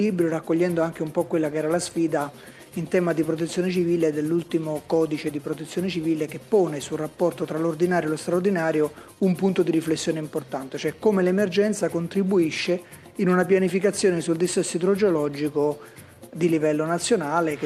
equilibrio, raccogliendo anche un po' quella che era la sfida in tema di protezione civile dell'ultimo codice di protezione civile che pone sul rapporto tra l'ordinario e lo straordinario un punto di riflessione importante, cioè come l'emergenza contribuisce in una pianificazione sul dissesto idrogeologico di livello nazionale che